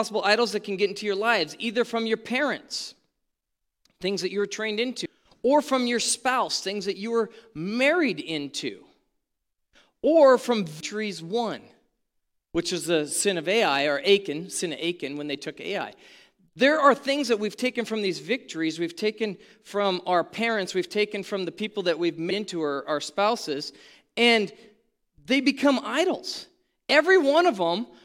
possible idols that can get into your lives, either from your parents things that you were trained into, or from your spouse, things that you were married into, or from victories won, which is the sin of Ai or Achan, sin of Achan when they took Ai. There are things that we've taken from these victories, we've taken from our parents, we've taken from the people that we've married into or our spouses, and they become idols. Every one of them